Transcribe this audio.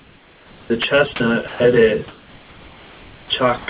The chestnut-headed